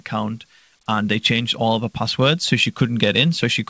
account and they changed all of her passwords so she couldn't get in so she